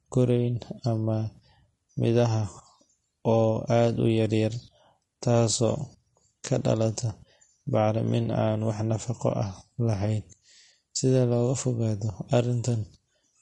koraayn ama midhaha oo aad u yaryar, taasoo ka dhalata bacriminta aan wax nafaqo ah lahayn. Si looga fogaado arrintan,